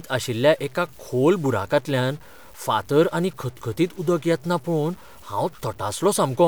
आशिल्ल्या एका खोल बुराकांतल्यान फातर आनी खतखतीत उदक येतना पळोवन हांव तटासलों सामकों.